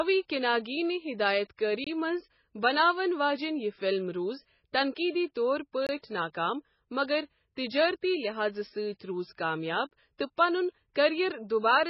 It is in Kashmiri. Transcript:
روی کنیگی نہِ ہِدایت کٲری منٛز بناوَن واجیٚنۍ یہِ فِلم روٗز تنقیدی طور پٲٹھۍ ناکام، مگر تجٲرتی لحاظٕ سۭتۍ روٗز کامیاب تہٕ پنُن کیریئر دُوبارٕ